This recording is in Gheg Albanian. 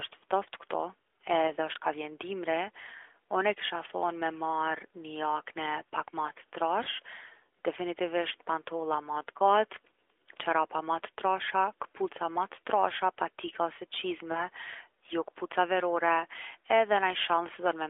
osht ftoft ktu edhe osht ka vjen dimri. Une kisha thon me marr ni jakne pak ma t’trash, definitivisht pantolla ma t’gatë, çorapa ma t’trasha, kpuca ma t’trasha, patika ose qizme jo kpuca verore. Edhe naj shall nëse don me